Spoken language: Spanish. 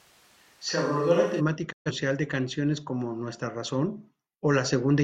Se aborda la temática social en canciones como "Nuestra razón" o "La segunda